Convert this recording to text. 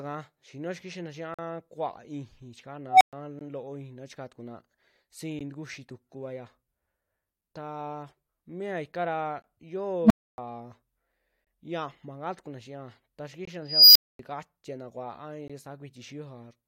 kaa xinio xa'a kixana xiiyaka akua'a ixii chikaana un loo ixii na chikaa tukuna sii ntukuxii tukuaya, taa mia ikara yioo yaa yi'ama kaa tukuna xiiña ta xaa kixana ntakatiana kua a saa kuiti xiora